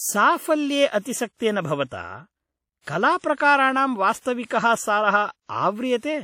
साफल्ये अतिसक्तेन भवता कलाप्रकाराणां वास्तविकः सारः आव्रियते।